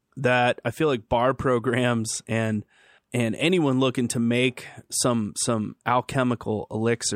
that I feel like bar programs and and anyone looking to make some some alchemical elixirs